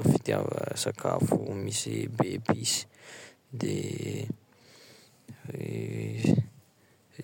fitiava sakafoo misy- be episy, de